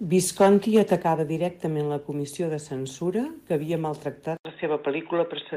Visconti hi atacava directament la comissió de censura que havia maltractat la seva pel·lícula precedent.